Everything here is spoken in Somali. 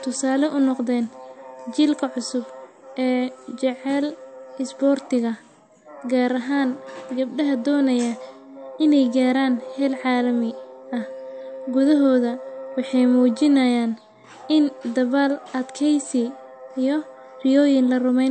tusaale u noqdeen jiilka cusub ee jecel isboortiga, gaar ahaan gabdhaha doonaya in ay gaaraan heer caalami ah. Guulahooda waxay muujinayaan in dadaal, adkaysi iyo riyooyin la rumeyn